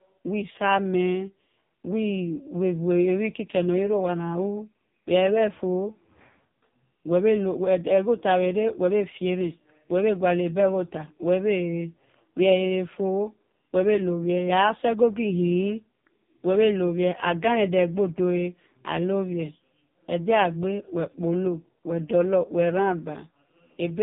wil samen wil wue mhi keke na u we̱ ghu lue fo egho to ghare we, bhe fre ren we̱ bhe gualeba egbhota we̱ bhete whe gha e̱ fo wei bhe lo bhe gha segogi ihiumi wei bhe ho bhi wel raba wel kpolo